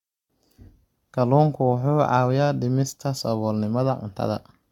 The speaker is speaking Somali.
Kalluunku wuxuu caawiyaa dhimista saboolnimada cuntada.